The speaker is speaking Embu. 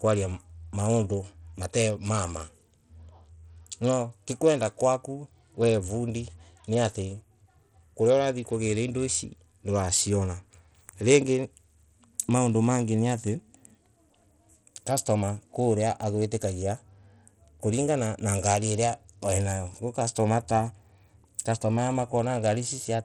kwaria maondo matemama, nona ti kwenda Kwaku we vundi ni ati, kuria urathii kugara indo ici ndurasiona ringi maodno mengi ni ati customer kuria agwitagia kuringana na ngari iria eeh nayo koguo customer aya makoragwo na ngari siatene